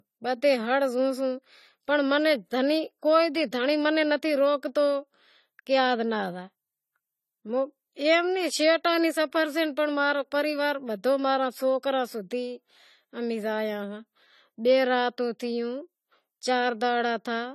پنڑ منیں دھنڑی منیں نتھی روکتو کہ آز ناں زا بھلیں ایتلا شیٹ سفر سے پنڑ پریوار بدہو ماں را سوکرا امیں زایا بھیڑا تھا،